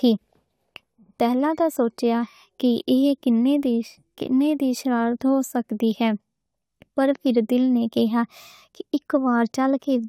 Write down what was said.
پہلا تاں سوچیا کہ ایہ کنّے دی شرارت ہو سکدی ہے۔ پر پھر دل نے کہا کہ اک وار چل کے